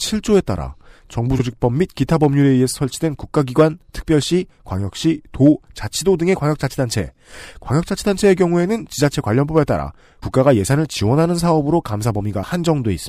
제7조에 따라 정부조직법 및 기타 법률에 의해서 설치된 국가기관, 특별시, 광역시, 도, 자치도 등의 광역자치단체. 광역자치단체의 경우에는 지자체 관련법에 따라 국가가 예산을 지원하는 사업으로 감사 범위가 한정돼